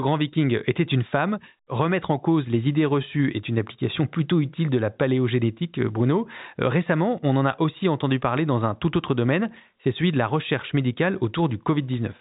grand viking était une femme. Remettre en cause les idées reçues est une application plutôt utile de la paléogénétique, euh, Bruno. Récemment, on en a aussi entendu parler dans un tout autre domaine, c'est celui de la recherche médicale autour du Covid-19.